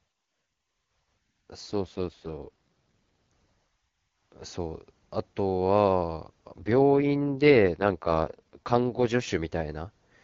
そうそうそう。そう。あとは、病院で、なんか、看護助手みたいな、